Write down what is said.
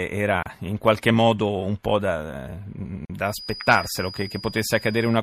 era in qualche modo un po' po' da, da aspettarselo che, che, potesse accadere una